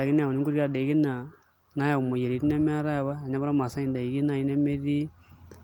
nayauaki nkuti daiki naa nayau imuoyiaritin nemeetai apa enaya apa irmaasai ndaiki nemetii